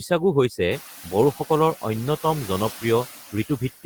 বৈশাগু হৈছে বড়োসকলৰ অন্যতম জনপ্ৰিয় ঋতুভিত্তিক